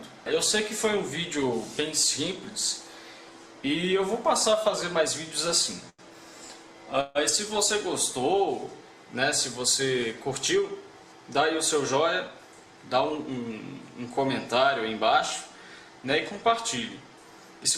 Eu sei que foi um vídeo bem simples e eu vou passar a fazer mais vídeos assim. Ah, se você gostou, né, se você curtiu, dá aí o seu joia, dá um, um, um comentário aí embaixo né, e compartilhe. E se